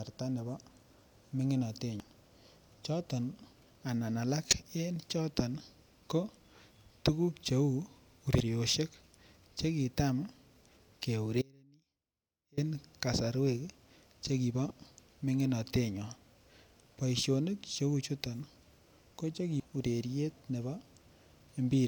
kasarta nebo minginotet nyuun, choton anan alaak en choton ko tuguk cheuu ureryosyeek chegitaam keurerenii en kasarweek chegibo minginoteet nyoon, boishonik cheuu chuton ko chegibo ureryeet nebo